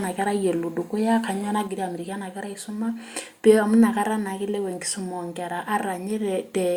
enaerai elo dukuya, kanyioo nagira amitiki ena kerai isuma, pee amu nakata naa ilepu enkisuma onkera. Ata nye